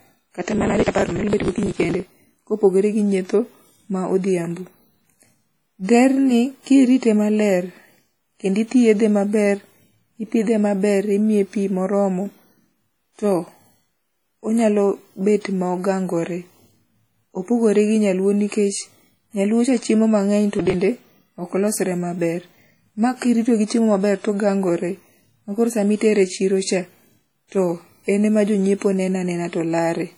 kata mana litre apar no nyalo bet gokinyi kende kopogre gimoo modhiambo. Dherni kirite maber kendo ithiedhe maber, ipdhe maber imiye pi moromo to onyalo bet mogangore, opogore gi nyaluo nikech nyaluo cha chiemo mang'eny to dende ok losre maber ,makirito gi chiemo maber togangore koro sami tere chiro cha to en ema jonyiepo ne ne anena to lare.